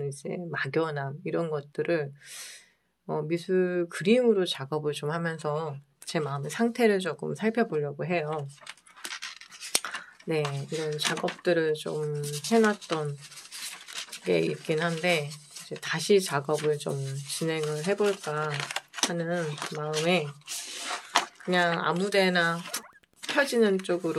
이제 막연함 이런 것들을 어, 미술 그림으로 작업을 좀 하면서 제 마음의 상태를 조금 살펴보려고 해요. 네, 이런 작업들을 좀 해놨던 게 있긴 한데, 이제 다시 작업을 좀 진행을 해볼까 하는 마음에, 그냥 아무 데나 펴지는 쪽으로